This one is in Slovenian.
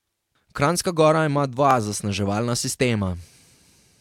Kranjska gora ima dva zasneževalna sistema.